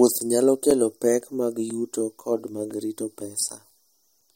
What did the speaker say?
Wuoth nyalo kelo pek mag yuto koda mag rito pesa.